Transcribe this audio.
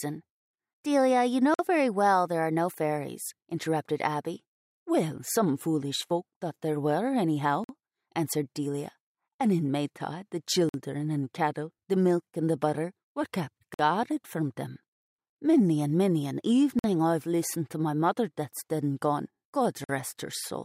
Delia, you know very well there are no fairies, interrupted Abby. Well, some foolish folk thought there were, anyhow, answered Delia and in tide, the children and cattle, the milk and the butter, were kept guarded from them. Many and many an evening I've listened to my mother that's dead and gone, God rest her soul,